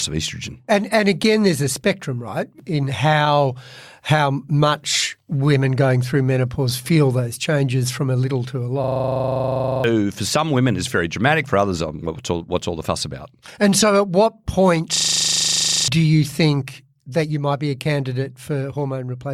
of estrogen. And and again, there's a spectrum, right, in how how much women going through menopause feel those changes from a little to a lot. So for some women, it's very dramatic. For others, um, what's all, what's all the fuss about? And so, at what point do you think that you might be a candidate for hormone replacement